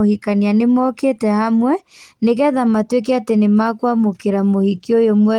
mũhikania nĩmokĩte hamwe, nĩgetha matuĩke atĩ nĩmakwamũkĩra mũhiki ũyũ mwerũ